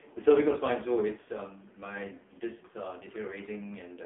cervical spine so it's um my disks are detereorating and